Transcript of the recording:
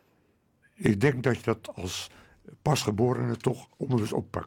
Ik denk dat je dat als pasgeborenen toch onbewust oppakt.